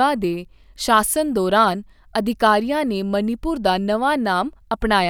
ਦੇ ਸ਼ਾਸਨ ਦੌਰਾਨ ਅਧਿਕਾਰੀਆਂ ਨੇ ਮਣੀਪੁਰ ਦਾ ਨਵਾਂ ਨਾਮ ਅਪਣਾਇਆ